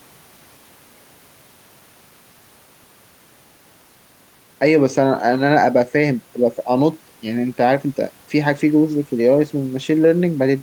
ايوه بس انا انا أنا ابقى فاهم ابقى ف- انط يعني انت عارف انت في حاجة في جزء في الاي اي اسمه الماشين ليرنينج بعدين